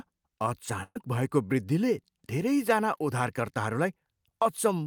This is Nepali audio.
अचानक भएको वृद्धिले धेरैजना उधारकर्ताहरूलाई अचम्ममा